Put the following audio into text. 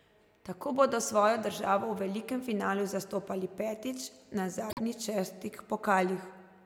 Tako bodo svojo državo v velikem finalu zastopali petič na zadnjič šestih pokalih.